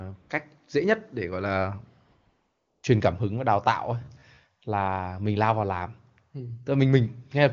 cách dễ nhất để gọi là truyền cảm hứng và đào tạo ấy, là mình lao vào làm ừ. tức là mình mình ngay lập